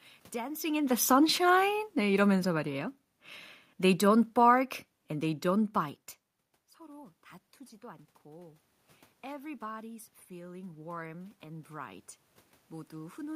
Dancing in the sunshine? 네, 이러면서 말이에요. They don't bark and they don't bite. 서로 다투지도 않고 Everybody's feeling warm and bright. 모두